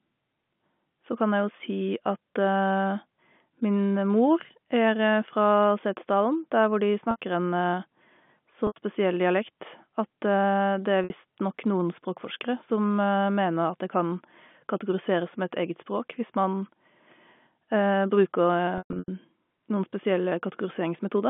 Så kan jeg jo si at min mor er fra Setesdalen, der hvor de snakker en så spesiell dialekt at det er visst nok noen språkforskere som mener at det kan kategoriseres som et eget språk hvis man bruker noen spesielle kategoriseringsmetoder.